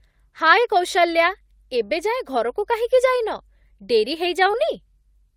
ହାଏ କୌଶଲ୍ୟା, ଏବେ ଯାଏଁ ଘରକୁ କାହିଁକି ଯାଇନ? ଡେରି ହେଇଯାଉନି ?